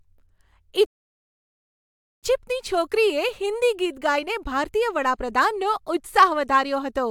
ઈજિપ્તની છોકરીએ હિન્દી ગીત ગાઈને ભારતીય વડાપ્રધાનનો ઉત્સાહ વધાર્યો હતો.